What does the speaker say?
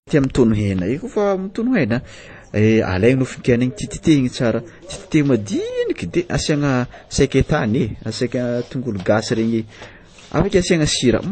Tia mitôno hena io kôfa mitôno hena, alegny nofonkena igny tititehigny tsara tititehiny madiniky de asegna sakaitany e aseky a tongolo gasy regny, avekeo asiagna sira